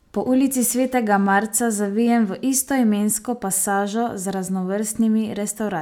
Po ulici Svetega Marca zavijem v istoimensko pasažo z raznovrstnimi